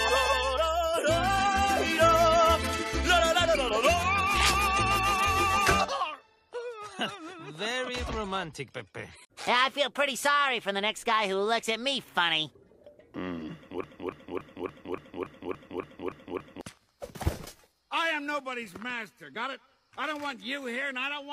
Very romantic, Pepe. I feel pretty sorry for the next guy who looks at me funny. Hmm, what I am nobody's master, got it? I don't want you here, and I don't